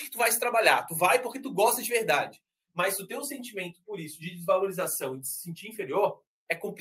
que tu vai se trabalhar, tu vai porque tu gosta de verdade. Mas o teu sentimento por isso de desvalorização e de se sentir inferior é